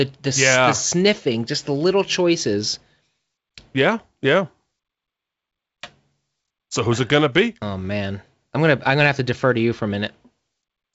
the, yeah. the sniffing, just the little choices. Yeah, yeah. So who's it gonna be? Oh man, I'm gonna I'm gonna have to defer to you for a minute.